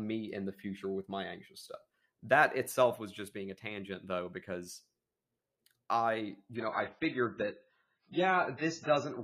me in the future with my anxious stuff. That itself was just being a tangent though, because I, you know, I figured that, yeah, this doesn't